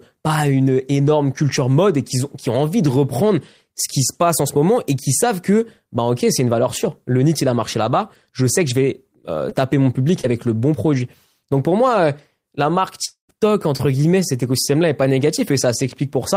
pas une énorme culture mode et qui ont, envie de reprendre ce qui se passe en ce moment et qui savent que, ben, ok, c'est une valeur sûre. Le NIT, il a marché là-bas, je sais que je vais euh, taper mon public avec le bon produit. Donc pour moi, euh, la marque TikTok, entre guillemets, cet écosystème-là est pas négatif et ça s'explique pour